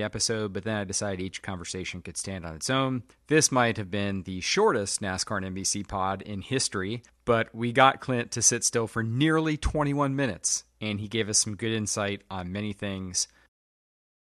episode, but then I decided each conversation could stand on its own. This might have been the shortest NASCAR NBC pod in history, but we got Clint to sit still for nearly 21 minutes and he gave us some good insight on many things. So we